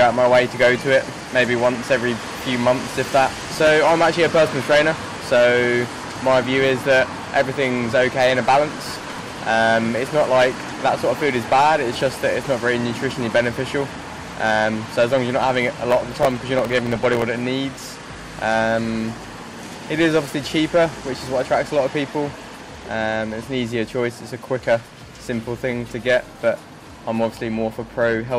out my way to go to it. Maybe once every few months, if that. So I'm actually a personal trainer, so my view is that everything's okay in a balance. Um, it's not like that sort of food is bad, it's just that it's not very nutritionally beneficial. Um, so as long as you're not having it a lot of the time because you're not giving the body what it needs. Um, it is obviously cheaper, which is what attracts a lot of people. Um, it's an easier choice, it's a quicker, simple thing to get, but I'm obviously more for pro